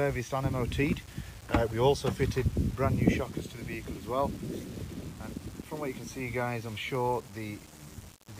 serviced and MOT'd. Uh, we also fitted brand new shockers to the vehicle as well. And from what you can see guys, I'm sure the,